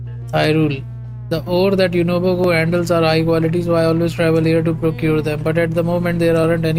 Hyrule. The ore that Unobogo handles are high quality, so I always travel here to procure them. But at the moment, there aren't any